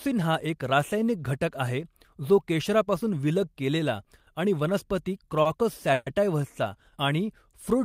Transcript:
हा एक रासायनिक घटक आहे जो केशरापासून विलग केलेला आणि वनस्पती क्रॉकस सॅटायव्हसचा आणि फृट्स